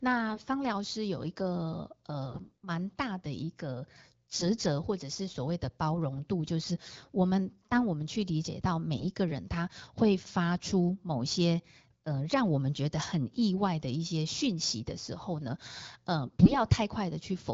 那芳疗师有一个呃蛮大的一个职责，或者是所谓的包容度，就是我们当我们去理解到每一个人他会发出某些呃让我们觉得很意外的一些讯息的时候呢，呃不要太快的去否